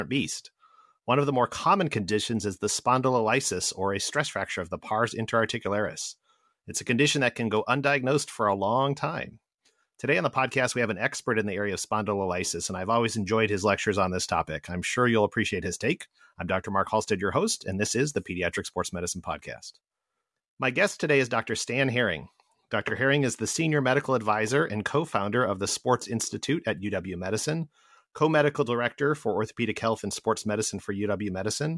beast. One of the more common conditions is the spondylolysis or a stress fracture of the pars interarticularis. It's a condition that can go undiagnosed for a long time. Today on the podcast, we have an expert in the area of spondylolysis, and I've always enjoyed his lectures on this topic. I'm sure you'll appreciate his take. I'm Dr. Mark Halstead, your host, and this is the Pediatric Sports Medicine Podcast. My guest today is Dr. Stan Herring. Dr. Herring is the senior medical advisor and co founder of the Sports Institute at UW Medicine, co medical director for orthopedic health and sports medicine for UW Medicine,